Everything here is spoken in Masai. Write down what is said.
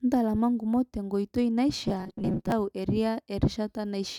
ntalama ngumot tenkoitoi naishiaa nintau eriaa erishata naishiaa